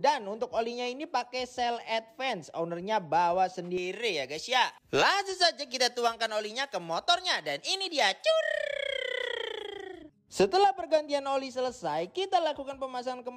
dan untuk olinya ini pakai sel advance, ownernya bawa sendiri ya guys ya. Langsung saja kita tuangkan olinya ke motornya dan ini dia cur. Setelah pergantian oli selesai, kita lakukan pemasangan